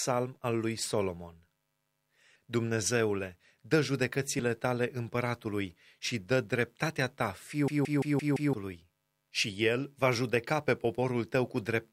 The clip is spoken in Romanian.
psalm al lui Solomon. Dumnezeule, dă judecățile tale împăratului și dă dreptatea ta fiului împăratului. Și el va judeca pe poporul tău cu